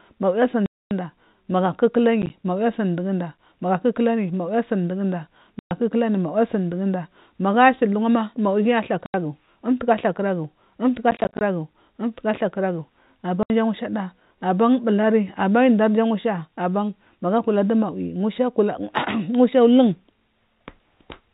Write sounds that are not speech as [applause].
mawi asunmduguna gakukulayi asuru mduguda gakukulayi mawi asunmduguda magu kukulayi mawi asun mduguda magu ayashili duwama mawi athar kuragu umtuka ahakuragu umtuka altha kuragu umtuka athakuragu abanga mushada aban bulari aban indari mushada aban magu akuladu mawi mji akula [noise] musha ulung.